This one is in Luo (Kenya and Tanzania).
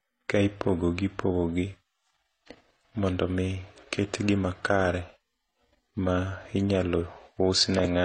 ka ipogo gi ipogo gi mondo mi ketgi makare ma inyalo usne